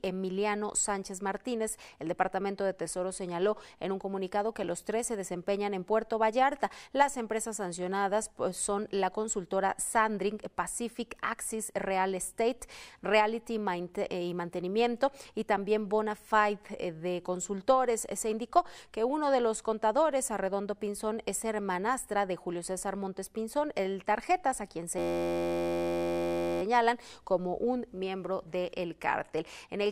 Emiliano Sánchez Martín el Departamento de Tesoro señaló en un comunicado que los tres se desempeñan en Puerto Vallarta. Las empresas sancionadas pues, son la consultora Sandring, Pacific Axis Real Estate, Reality eh, y Mantenimiento y también Bonafide eh, de Consultores. Eh, se indicó que uno de los contadores, Arredondo Pinzón, es hermanastra de Julio César Montes Pinzón, el Tarjetas, a quien señalan como un miembro del cártel. En el